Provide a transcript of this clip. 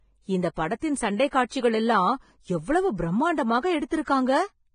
இந்த படத்தின் சண்டைக் காட்சிகள் எல்லாம் எவ்வளவு பிரம்மாண்டமாக எடுத்து இருக்காங்க.